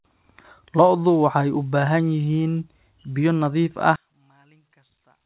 Lo'du waxay u baahan yihiin biyo nadiif ah maalin kasta.